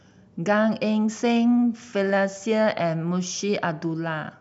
Gan Eng Seng Finlayson and Munshi Abdullah